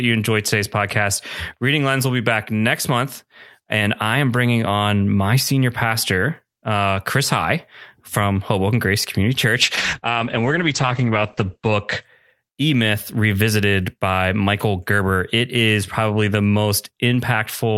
you enjoyed today's podcast. Reading Lens will be back next month, and I am bringing on my senior pastor, uh, Chris High from Hoboken Grace Community Church, um, and we're going to be talking about the book E Myth Revisited by Michael Gerber. It is probably the most impactful